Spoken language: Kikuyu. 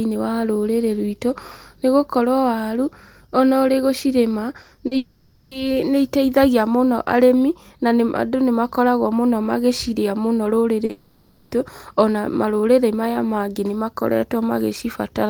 thĩinĩ wa rũrĩrĩ rwitũ. Nĩgũkorwo warũ ona ũgũcirĩma nĩ iteithagia mũno arĩmi na andũ nĩ makoragwo magĩcirĩa mũno rũrĩrĩ-inĩ ona marũrĩrĩ maya mangĩ nĩ makoretwo magĩcibatara